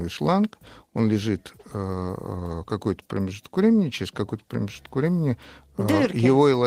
шланг, он лежит какой-то промежуток времени, через какой-то промежуток времени Дырки. его